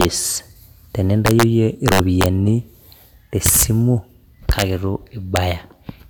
tenintayu niye iropiyiani te simu kake etu ibaya